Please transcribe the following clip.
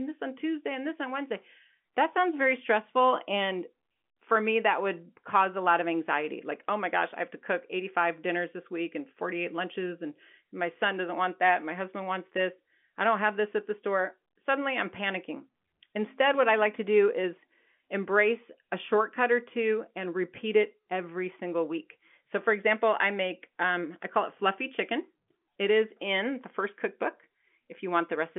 and this on Tuesday and this on Wednesday. That sounds very stressful. And for me, that would cause a lot of anxiety. Like, oh my gosh, I have to cook 85 dinners this week and 48 lunches. And my son doesn't want that. My husband wants this. I don't have this at the store. Suddenly I'm panicking. Instead, what I like to do is embrace a shortcut or two and repeat it every single week. So, for example, I make, um, I call it fluffy chicken. It is in the first cookbook if you want the